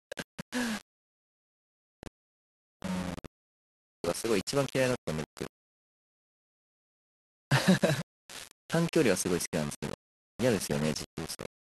うん。うんがすごい一番嫌いだったんで、僕。短距離はすごい好きなんですけど。嫌ですよね、持久走。